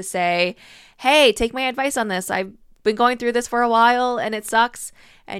say, hey, take my advice on this. I've been going through this for a while and it sucks. And